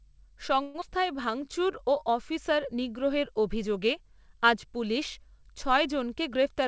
সংস্থায় ভাঙচুর ও অফিসার নিগ্রহের অভিযোগে, আজ পুলিশ, ছয়জনকে গ্রেফতার